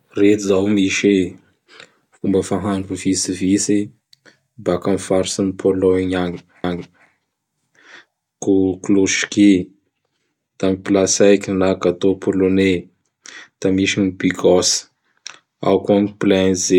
Reto zao misy fomba fahandro vitsivitsy baka am faritsy ny Pologny agny: Goklôsky; da Pla Sek na gatô Pôlônais; da misy ny Bigôse, ao koa gn Plenze,